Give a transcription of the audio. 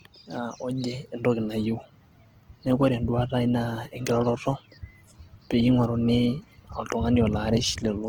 oje entoki nayieu neku ore enduata ai naa enkiroroto peyie ing'oruni oltung'ani olo arish lelo